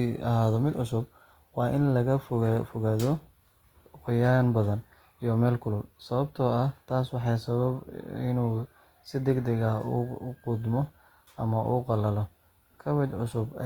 ahaado mid cusub, waa in laga fogaadaa qoyaan badan iyo meel kulul, sababtoo ah taas waxay sababtaa inuu si degdeg ah u qudhmo ama u qallalo. Kaabaj cusub